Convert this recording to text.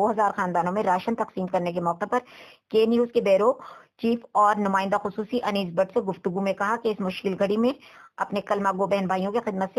دو ہزار خاندانوں میں راشن تقسیم کرنے کے موقع پر کے نیوز کے بیرو چیف اور نمائندہ خصوصی انیس بٹ سے گفتگو میں کہا کہ اس مشکل گھڑی میں اپنے کلمہ گو بہن بھائیوں کی خدمت سے